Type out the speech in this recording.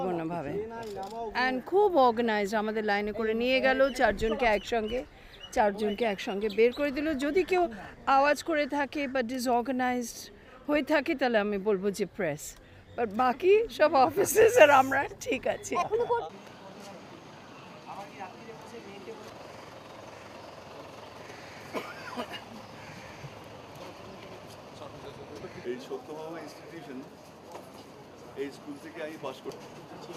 শান্তিপূর্ণভাবে অ্যান্ড খুব অর্গানাইজ আমাদের লাইনে করে নিয়ে গেল চারজনকে একসঙ্গে চারজনকে একসঙ্গে বের করে দিল যদি কেউ আওয়াজ করে থাকে বা ডিসঅর্গানাইজড হয়ে থাকে তাহলে আমি বলবো যে প্রেস বাট বাকি সব অফিসেস আর আমরা ঠিক আছে রাত্রিরে বসে মেয়েকে এই সত্যভাবে ইনস্টিটিউশন এই স্কুল থেকে আমি পাস করছি